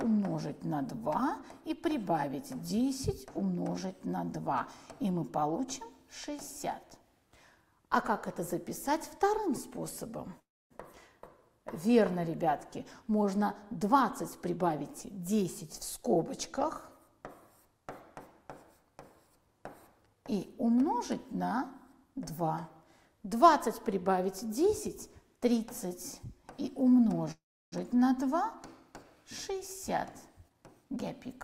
умножить на 2 и прибавить 10 умножить на 2, и мы получим 60. А как это записать вторым способом? Верно, ребятки, можно 20 прибавить 10 в скобочках и умножить на 2. 20 прибавить 10, 30 и умножить на 2, 60 гепиков.